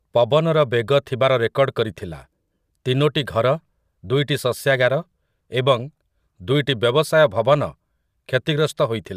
ପବନର ବେଗ ଥିବାର ରେକର୍ଡ କରିଥିଲା, ତିନୋଟି ଘର, ଦୁଇଟି ଶସ୍ୟାଗାର, ଏବଂ ଦୁଇଟି ବ୍ୟବସାୟ ଭବନ କ୍ଷତିଗ୍ରସ୍ତ ହୋଇଥିଲା